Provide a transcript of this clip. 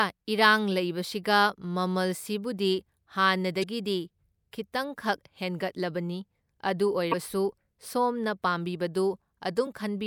ꯏꯔꯥꯡ ꯂꯩꯕꯁꯤꯒ ꯃꯃꯜꯁꯤꯕꯨꯗꯤ ꯍꯥꯟꯅꯗꯒꯤꯗꯤ ꯈꯤꯇꯪꯈꯛ ꯍꯦꯟꯒꯠꯂꯕꯅꯤ, ꯑꯗꯨ ꯑꯣꯏꯔꯕꯁꯨ ꯁꯣꯝꯅ ꯄꯥꯝꯕꯤꯕꯗꯨ ꯑꯗꯨꯝ